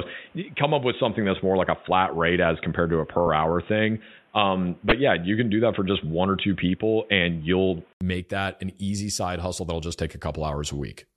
posts. Come up with something that's more like a flat rate as compared to a per hour thing. Um, but yeah, you can do that for just one or two people and you'll make that an easy side hustle that'll just take a couple hours a week.